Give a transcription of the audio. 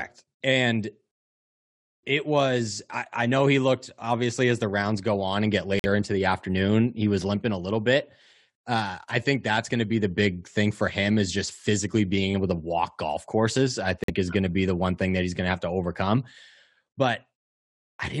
and it was I, I, know he looked obviously as the rounds go on and get later into the afternoon he was limping a little bit uh, i think that's going to be the big thing for him is just physically being able to walk golf courses i think is going to be the one thing that he's going to have to overcome but i didn't